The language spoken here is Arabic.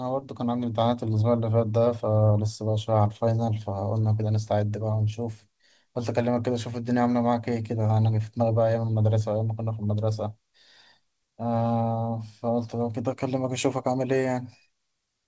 أنا برضه كان عندي امتحانات الأسبوع اللي فات ده فلسه بقى شوية على الفاينل فقلنا كده نستعد بقى ونشوف قلت أكلمك كده أشوف الدنيا عاملة معاك ايه كده أنا جه في دماغي بقى أيام المدرسة وأيام ما كنا في المدرسة آه فقلت بقى كده أكلمك أشوفك عامل ايه يعني.